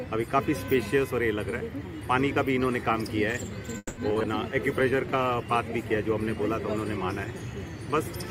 अभी काफ़ी स्पेशियस और ये लग रहा है पानी का भी इन्होंने काम किया है वो है ना एक्यूप्रेशर का पात भी किया जो हमने बोला था उन्होंने माना है बस